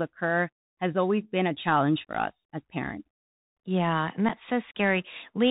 occur has always been a challenge for us as parents. Yeah, and that's so scary.